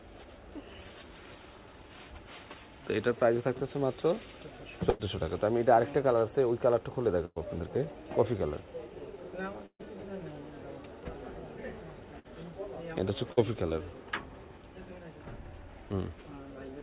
তো এটার প্রাইস থাকতেছে মাত্র চোদ্দোশো টাকা তো আমি এটা আরেকটা কালার আছে ওই কালারটা খুলে দেখাবো আপনাদেরকে কফি কালার এটা হচ্ছে কফি কালার হুম